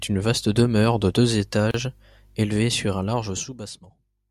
une vaste demeure de deux étages élevés sur un large soubassement.